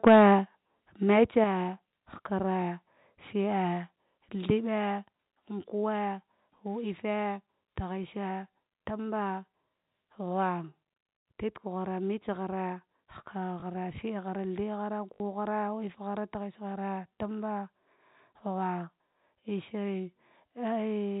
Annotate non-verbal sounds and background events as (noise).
Tiokwe, metse, hakare, fede, thirbe, nkuwe, wa'difi, taghishi tamba ghung, titghere metse ghere halearghere tide ghare, thirghere, ngkwawoghere jwatif ghare, tighisghare, tambaghere, ghimghere asirin (unintelligible)